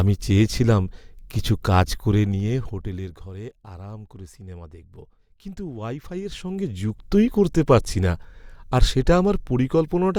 আমি চেয়েছিলাম কিছু কাজ করে নিয়ে হোটেলের ঘরে আরাম করে সিনেমা দেখব, কিন্তু ওয়াইফাইয়ের সঙ্গে যুক্তই করতে পারছি না আর সেটা আমার পরিকল্পনাটাকে